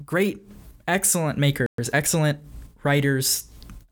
great, excellent makers, excellent writers,